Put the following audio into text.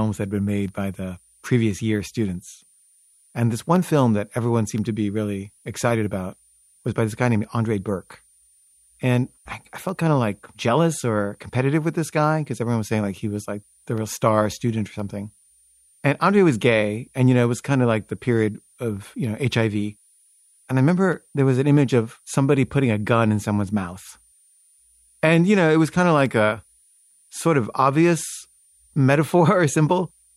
that had been made by the previous year students. And this one film that everyone seemed to be really excited about was by this guy named Andre Burke. And I, I felt kind of like jealous or competitive with this guy because everyone was saying like he was like the real star student or something. And Andre was gay, and you know, it was kind of like the period of, you know, HIV. And I remember there was an image of somebody putting a gun in someone's mouth. And, you know, it was kind of like a sort of obvious metaphor or symbol,